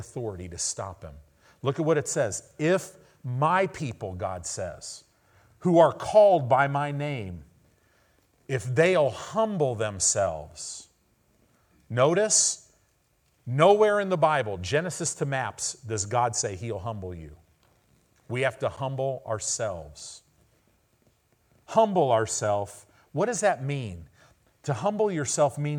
authority to stop him. Look at what it says. If my people, God says, who are called by my name, if they'll humble themselves. Notice, nowhere in the Bible, Genesis to maps, does God say he'll humble you. We have to humble ourselves. Humble ourselves. What does that mean? To humble yourself means